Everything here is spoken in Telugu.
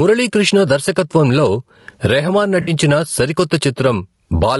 మురళీకృష్ణ దర్శకత్వంలో రెహమాన్ నటించిన సరికొత్త చిత్రం 'బాలమ్'.